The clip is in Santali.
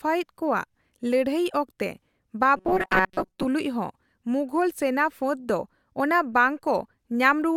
ᱠᱩᱣᱟᱜ ᱞᱟᱹᱲᱦᱟᱹᱭ ᱚᱠᱛᱮ ᱵᱟᱨᱵᱟᱨ ᱟᱴᱚᱠ ᱛᱩᱞᱩᱪ ᱦᱚ ᱢᱩᱜᱦᱚᱞ ᱥᱮᱱᱟᱯᱷᱟᱹᱛ ᱫᱚ ᱚᱱᱟ ᱵᱟᱝ ᱠᱩ ᱧᱟᱢᱨᱩᱣᱟᱹᱲ